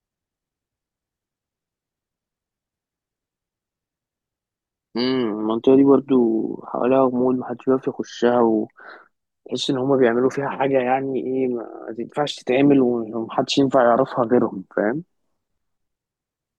مم، المنطقة دي برضه حواليها غموض محدش بيعرف يخشها تحس ان هما بيعملوا فيها حاجه يعني ايه ما تنفعش تتعمل ومحدش ينفع يعرفها غيرهم فاهم